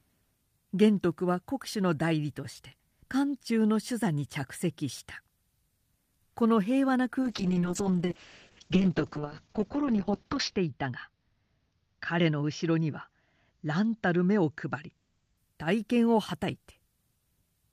玄徳は国主の代理として漢中の取座に着席したこの平和な空気に臨んで玄徳は心にほっとしていたが彼の後ろには乱たる目を配り体験をはたいて